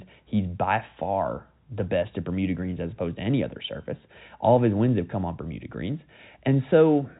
He's by far the best at Bermuda greens as opposed to any other surface. All of his wins have come on Bermuda greens. And so